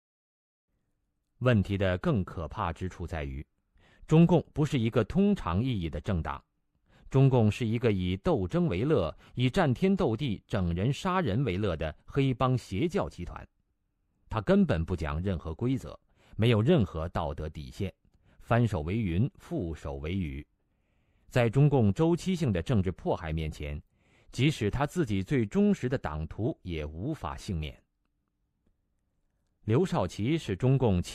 问题的更可怕之处在于，中共不是一个通常意义的政党，中共是一个以斗争为乐、以战天斗地、整人杀人为乐的黑帮邪教集团。他根本不讲任何规则，没有任何道德底线，翻手为云，覆手为雨。在中共周期性的政治迫害面前，即使他自己最忠实的党徒也无法幸免。刘少奇是中共七